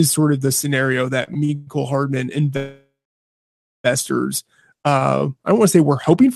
sort of the scenario that Mecole Hardman investors. Uh, I don't want to say we're hoping